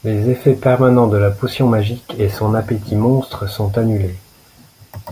Les effets permanents de la potion magique et son appétit monstre sont annulés.